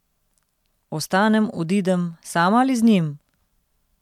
Ostanem, odidem, sama ali z njim?